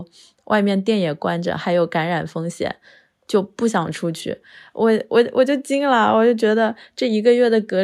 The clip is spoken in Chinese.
外面店也关着，还有感染风险，就不想出去。我我我就惊了，我就觉得这一个月的隔